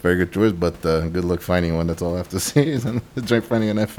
Very good choice. But uh, good luck finding one. That's all I have to say. trying finding an